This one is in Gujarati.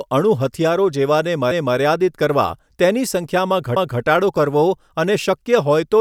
અણુ હથિયારો જેવાને મર્યાદિત કરવા તેની સંખ્યામાં ઘટાડો કરવો અને શક્ય હોય તો